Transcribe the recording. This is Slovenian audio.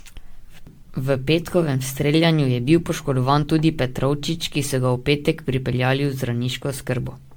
V petkovem streljanju je bil poškodovan tudi Petrovčič, ki so ga v petek pripeljali v zdravniško oskrbo.